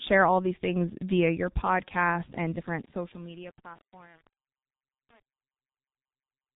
share all these things via your podcast and different social media platforms. But how are you